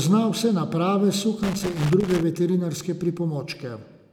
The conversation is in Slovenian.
Pozna vse naprave, sukance in druge veterinarske pripomočke.